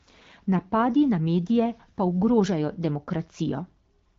Napadi na medije pa ogrožajo demokracijo.